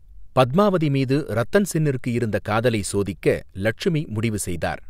பத்மாவதி மீது ரத்தன் சென்னிற்கு இருந்த காதலை சோதிக்க லட்சுமி முடிவு செய்தார்.